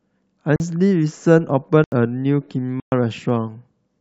Addisyn recently open a new Kheema restaurant